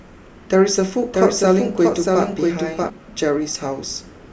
there is a food court selling Ketupat behind Jeri's house